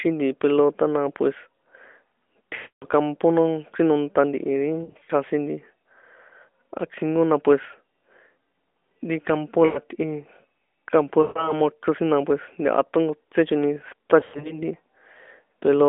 nti pelota, na pues campo no chrínonṭa ntihi ri chjasin nti atzingo, na pues ri campo tꞌin campoe ramo chro sin, na pues ntaha tonkotsé choni, siṭa choni ri nti pelota,